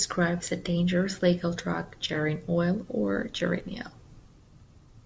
describes a dangerous legal drug "Gerin Oil" or "Geriniol.